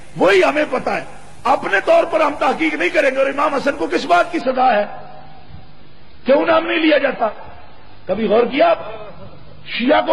وہی ہمیں پتا ہے اپنے طور پر ہم تحقیق نہیں کریں گے اور امام حسن کو کس بات کی سزا ہے کیوں نام نہیں لیا جاتا کبھی غور کیا شیعہ کو